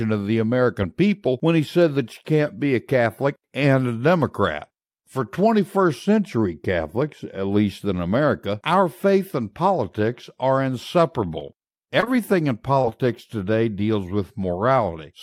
of the American people when he said that you can't be a Catholic and a Democrat. For 21st century Catholics, at least in America, our faith and politics are inseparable. Everything in politics today deals with morality,